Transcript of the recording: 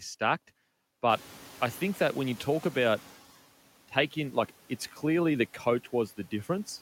stacked. But I think that when you talk about taking, like, it's clearly the coach was the difference.